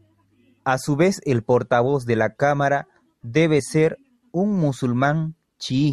A su vez, el portavoz de la cámara debe ser un musulmán chií.